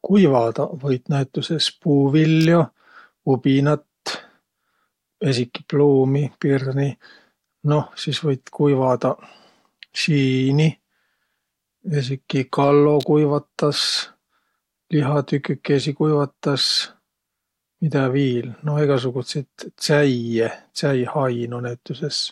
Kuivadaq võit näütüses puuviljä: ubinat, esiki pluumi, pirni. Noh, sis võit kuivadaq siini. Esiki kallo kuivatas, lihatükükeisi kuivatas. Midä viil? Noh, egäsugutsit tsäie, tsäihaino näütüses.